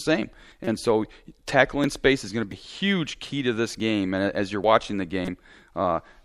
same. And so tackling in space is going to be huge key to this game. And as you're watching the game, uh,